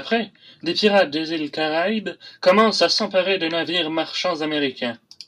après, des pirates des îles Caraïbes commencent à s'emparer de navires marchands américains.